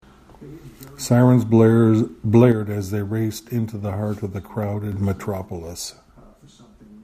Sirens blared as they raced into the heart of the crowded metropolis.